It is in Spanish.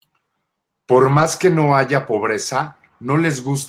Por más que no haya pobreza, no les gusta